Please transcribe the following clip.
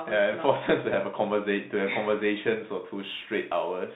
ya and force them to have a conversa~ to have conversations for two straight hours